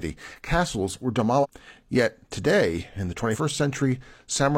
Castles were demolished Yet today, in the 21st century, samurai